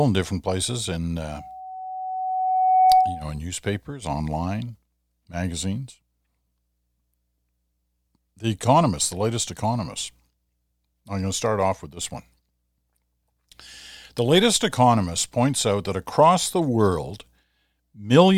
in different places in uh, you know in newspapers, online, magazines. The Economist, the latest Economist. I'm going to start off with this one. The latest Economist points out that across the world, millions